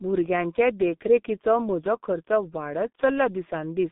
भुरग्यांचे देखरेखीचो म्हजो खर्च वाडत चल्ला दिसान दीस.